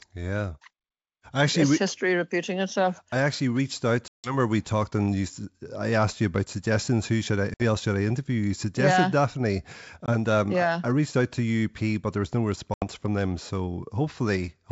yeah. I actually re- history repeating itself. I actually reached out. Remember, we talked and you, I asked you about suggestions. Who should I? Who else should I interview? You suggested yeah. Daphne, and um, yeah. I, I reached out to UP, but there was no response from them. So hopefully,